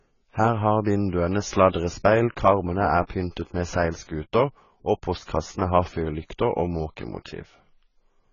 Her har vinduene sladrespeil, karmene er pyntet med seilskuter, og postkassene har fyrlykter og måkemotiv.